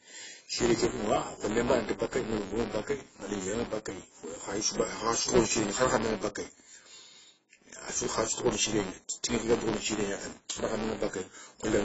siré kén kouŋa kholé nbanén ta bakéye, moulounkhou ŋa bakéye, mali ndiéyé ŋa bakéye, kharkhame ŋa bakéye. Khassou tokhoni siré gna, tiŋé ké ken tokhoni siré. gna tani, kharkhamé ŋa bakéyi, kholen